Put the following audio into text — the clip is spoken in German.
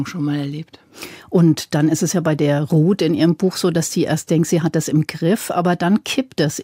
schon mal erlebt. Und dann ist es ja bei der Ruth in ihrem Buch so, dass sie erst denkt, sie hat das im Griff, aber dann kippt das